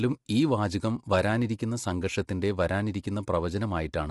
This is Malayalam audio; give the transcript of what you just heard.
ഈ വാചകം വരാനിരിക്കുന്ന സംഘർഷത്തിന്റെ വരാനിരിക്കുന്ന പ്രവചനമായിട്ടാണ്